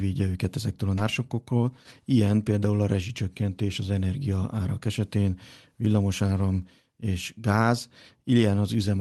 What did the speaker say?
megvédje őket ezektől a ársokokról. Ilyen például a rezsicsökkentés az energia árak esetén, villamosáram és gáz, ilyen az